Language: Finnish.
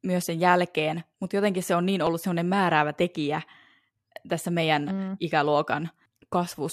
myös sen jälkeen, mutta jotenkin se on niin ollut semmoinen määräävä tekijä, tässä meidän mm. ikäluokan kasvussa